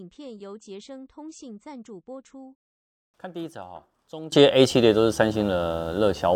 片由杰生通信赞助播出。看第一则哈，中阶 A 系列都是三星的热销